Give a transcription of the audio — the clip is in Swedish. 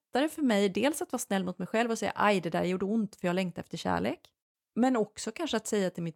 för mig dels att vara snäll mot mig själv och säga aj det där gjorde ont för jag längtar efter kärlek. Men också kanske att säga till mitt